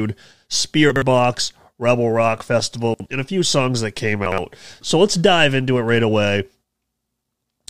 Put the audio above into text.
Spiritbox, Rebel Rock Festival, and a few songs that came out. So let's dive into it right away.